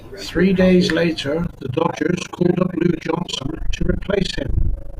Three days later the Dodgers called up Lou Johnson to replace him.